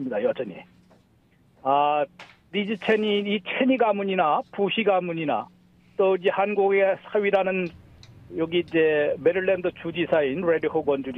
있습니다 여전히. 아 리즈 체니 이 체니 가문이나 부시 가문이나 또 이제 한국의 사위라는 여기 이제 메릴랜드 주지사인 레디 호건